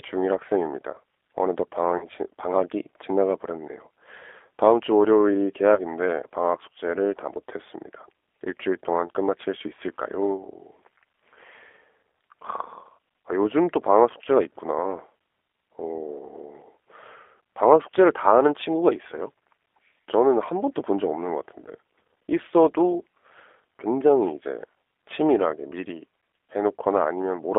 중1 학생입니다. 어느덧 방학이, 방학이 지나가 버렸네요. 다음 주 월요일이 계약인데 방학 숙제를 다 못했습니다. 일주일 동안 끝마칠 수 있을까요? 아, 요즘 또 방학 숙제가 있구나. 어, 방학 숙제를 다 하는 친구가 있어요? 저는 한 번도 본 적 없는 것 같은데. 있어도 굉장히 이제 치밀하게 미리 해놓거나 아니면